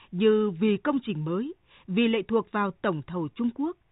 như vì công trình mới, vì lệ thuộc vào tổng thầu Trung Quốc,